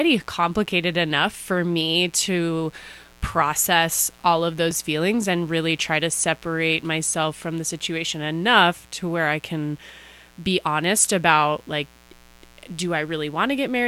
complicated enough for me to process all of those feelings and really try to separate myself from the situation enough to where I can be honest about like do I really want to get married